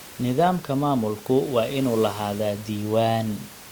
Nidaamka maamulku waa inuu lahaadaa diiwaan.